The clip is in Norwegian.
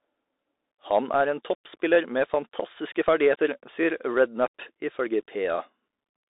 Han er en toppspiller med fantastiske ferdigheter, sier Redknapp, ifølge PA.